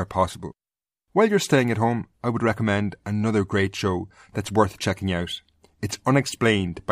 possible. While you're staying at home, I would recommend another great show that's worth checking out. It's Unexplained by